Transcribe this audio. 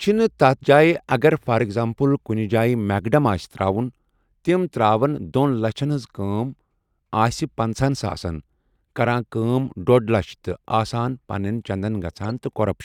چھِنہ تَتھ جاے اگر فار ایٚکزامپٕل کُنہ جاے میکڑم آسہِ تراون تِم تراون دۄن لَچھن ہنٛز کٲم آسہِ پَنٛژاہن ساسن کَران کٲم ڈۄڑ لچھ تہٕ آسان پَنٮ۪ن چندن گژھان تہٕ کَۄرَپشن۔